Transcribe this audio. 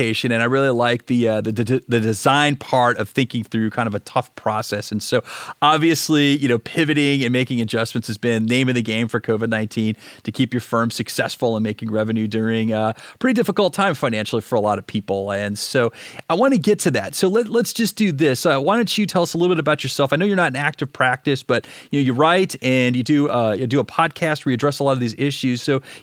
and I really like the uh, the the design part of thinking through kind of a tough process. And so, obviously, you know, pivoting and making adjustments has been name of the game for COVID nineteen to keep your firm successful and making revenue during a pretty difficult time financially for a lot of people. And so, I want to get to that. So let, us just do this. Uh, why don't you tell us a little bit about yourself? I know you're not in active practice, but you know you write and you do uh, you do a podcast where you address a lot of these issues. So you